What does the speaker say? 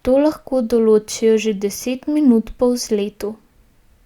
To lahko določijo že deset minut po vzletu.